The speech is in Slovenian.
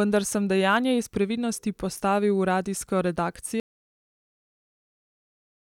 Vendar sem dejanje iz previdnosti postavil v radijsko redakcijo